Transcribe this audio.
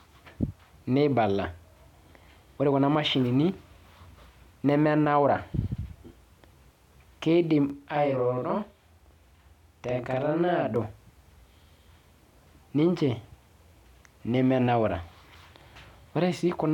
neibala. Ore kuna mashinini, nemenaura. Kiidim airoro tenkata naado, ninche, nemenaura. Ore si kuna